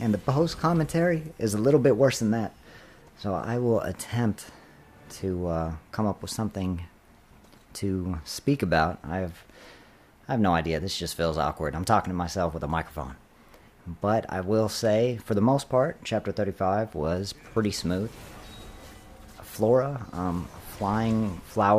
and the post-commentary is a little bit worse than that. So I will attempt to uh, come up with something to speak about. I have, I have no idea. This just feels awkward. I'm talking to myself with a microphone but I will say, for the most part, Chapter 35 was pretty smooth. Flora, um, flying